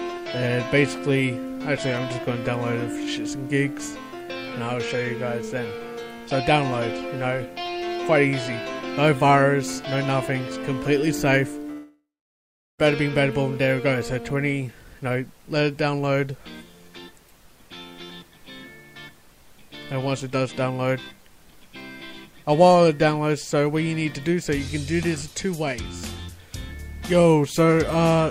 and basically, actually I'm just going to download it for shits and gigs. And I'll show you guys then. So download, you know, quite easy. No virus, no nothing, it's completely safe. better being better boom, there we go. So 20, you know, let it download. And once it does download, a uh, while it downloads, so what you need to do, so you can do this two ways. Yo, so, uh,